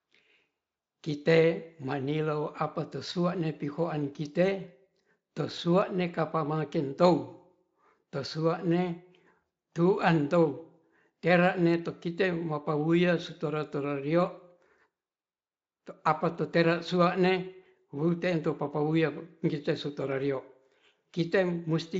Kite manilo apeto sua'ne pi'hoan kite to' sua'ne kapa maken tou to sua'ne tuan tou tera ne to kite mapauye sitoro-toro rio to apa to tera sua'ne hute tu papa wuyer kite so torario kite musti